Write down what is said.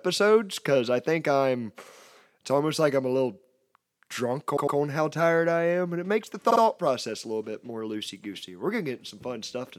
episodes because I think I'm. It's almost like I'm a little drunk on how tired I am, and it makes the thought process a little bit more loosey goosey. We're gonna get some fun stuff